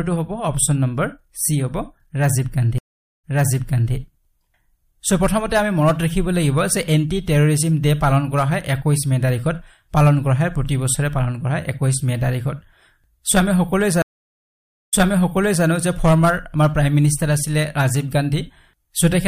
হ'ব option number C হ'ব ৰাজীৱ গান্ধী চ' প্ৰথমতে আমি মনত ৰাখিব লাগিব যে এণ্টি টেৰৰিজিম ডে' পালন কৰা হয় একৈছ মে' তাৰিখত পালন কৰা হয় প্ৰতি বছৰে পালন কৰা হয় একৈছ মে' তাৰিখত চ' আমি সকলোৱে জানো যে ফৰ্মাৰ আমাৰ প্ৰাইম মিনিষ্টাৰ আছিলে ৰাজীৱ গান্ধী চ'